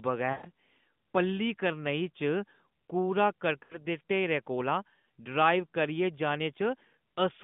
बगैर पल्लीकरनई च कूड़ा करकट दे ढेरै कोला ड्राइव करियै जाने च